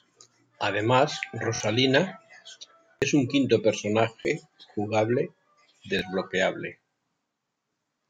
Además, Rosalina es un quinto personaje jugable desbloqueable.